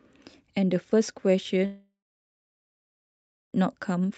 and the first question not come